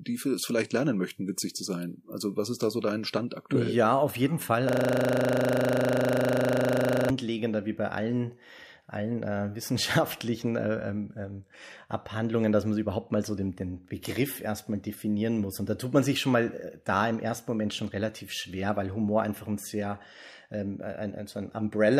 es vielleicht lernen möchten, witzig zu sein. Also was ist da so dein Stand aktuell? Ja, auf jeden Fall. grundlegender wie bei allen allen äh, wissenschaftlichen äh, ähm, ähm, Abhandlungen, dass man sie überhaupt mal so den, den Begriff erstmal definieren muss. Und da tut man sich schon mal äh, da im ersten Moment schon relativ schwer, weil Humor einfach ein sehr ähm, ein, ein, so ein Umbrella-Term,